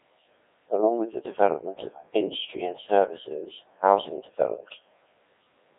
Along with the development of industry and services, housing developed.